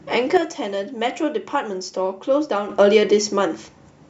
anchor tenant Metro department store closed down earlier this month